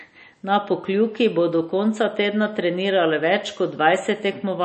Na Pokljuki bo do konca tedna treniralo več kot dvajset